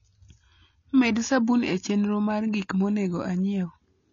med sabun e chenro mar gik monego anyiew